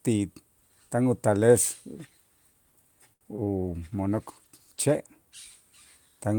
ti tan utales umo'nok che' tan